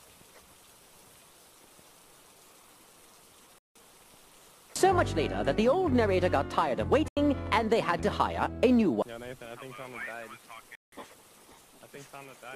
So much later that the old narrator got tired of waiting and they had to hire a new one. Yo, Nathan, I think Summer died. I think Summer died.